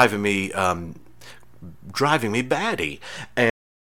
driving me um, driving me batty. And